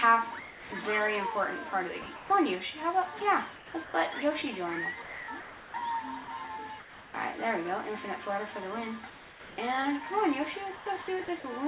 half very important part of the game. Come on, Yoshi. How about, yeah, let's let Yoshi join us. Alright, there we go. Infinite flutter for the win. And come on, Yoshi, let's go see what this Luma